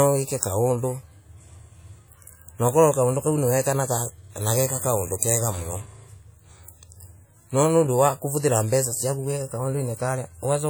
nawike ta undu nookorwe kaundu kau niwekanaga na wike kaundu kega muno. no nundu wa kuvuthira mbeca ciaku wega kaundu ini karia ugacoke